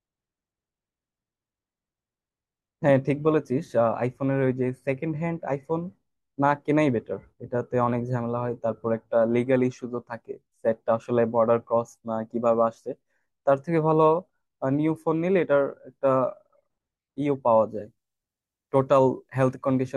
হ্যাঁ ঠিক বলেছিস আহ, আইফোনের ওই যে সেকেন্ড হ্যান্ড আইফোন না কেনাই বেটার এটাতে অনেক ঝামেলা হয় তারপর একটা লিগাল ইস্যু তো থাকে সেটটা আসলে বর্ডার ক্রস না কিভাবে আসছে তার থেকে ভালো নিউ ফোন নিলে এটার একটা ইও পাওয়া যায় টোটাল হেলথ কন্ডিশনটা